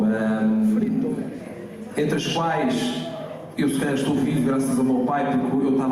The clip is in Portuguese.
hum, entre as quais eu se calhar estou vivo graças ao meu pai, porque eu estava